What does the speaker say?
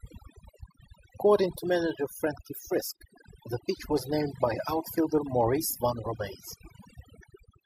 According to manager Frankie Frisch, the pitch was named by outfielder Maurice Van Robays.